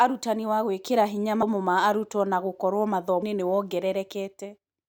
arutani wa gũĩkĩra hinya mathomo ma arutwo na gũkorwo mathomo-inĩ nĩ kuongerekete.